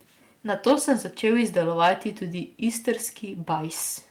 Nato sem začel izdelovati tudi istrski bajs.